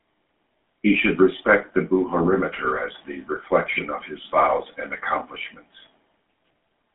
He should respect the Buharimeter as the reflection of his vows and accomplishments.